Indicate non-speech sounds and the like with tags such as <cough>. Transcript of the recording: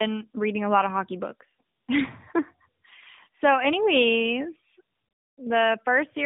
been reading a lot of hockey books. <laughs> so, anyways, the first